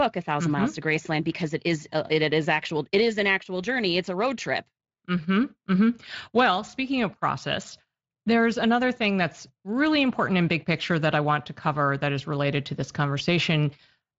book, A 1000 mm-hmm. Miles to Graceland, because it is a, uh, it, it is actual it is an actual journey. It's a road trip. Mm-hmm. Mm-hmm. Well, speaking of process, there's another thing that's really important in big picture that I want to cover that is related to this conversation,